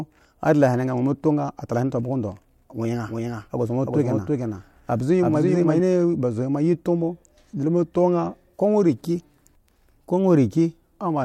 nga ayi a bze alo mi to to he ta a wo ri lahe lo me ota ga a tobogo do tku ki bono loma oto engle